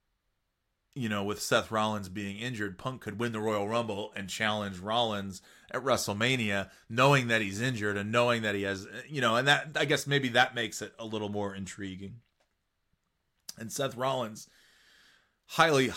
you know, with Seth Rollins being injured, Punk could win the Royal Rumble and challenge Rollins at WrestleMania, knowing that he's injured and knowing that he has, you know, and that I guess maybe that makes it a little more intriguing. And Seth Rollins, highly,